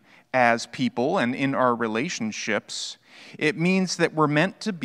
as people and in our relationships, it means that we're meant to